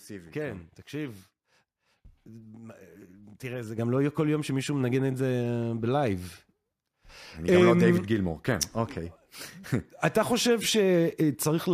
אגרסיבי. כן, כן. תקשיב. תראה, זה גם לא יהיה כל יום שמישהו מנגן את זה אה, בלייב. אני גם לא אמ, דיוויד גילמור, כן, אוקיי. אתה חושב שצריך